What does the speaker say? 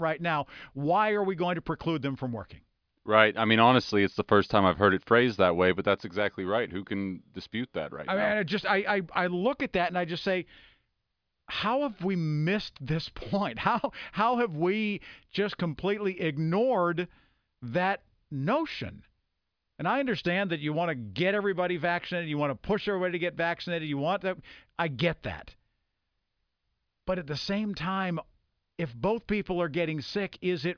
right now, why are we going to preclude them from working? Right. I mean, honestly, it's the first time I've heard it phrased that way, but that's exactly right. Who can dispute that right I now? mean, I just I, I I look at that and I just say, how have we missed this point? How how have we just completely ignored that notion? And I understand that you want to get everybody vaccinated, you want to push everybody to get vaccinated, you want to. I get that. But at the same time, if both people are getting sick, is it